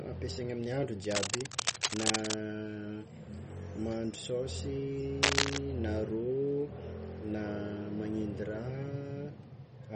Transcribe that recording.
ampiasaina amin'ny andro jiaby, na mahandro saosy na rô na magnendy raha